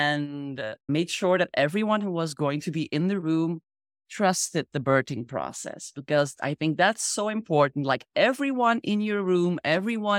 and uh, made sure that everyone who was going to be in the room trusted the birthing process because I think that's so important. Like everyone in your room, everyone